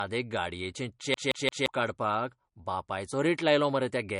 सादें गाडयेचें चेंप काडपाक बापायचो रेट लायलो मरे त्या